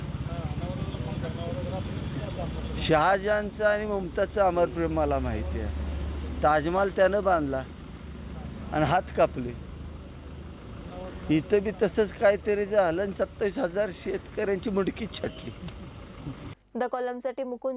आणि मुमताजचा अमरप्रेम मला माहिती आहे ताजमहाल त्यानं बांधला आणि हात कापले इथं बी तसंच काहीतरी झालं आणि सत्तावीस हजार शेतकऱ्यांची मुडकी छटली द कॉलमसाठी मुकुंद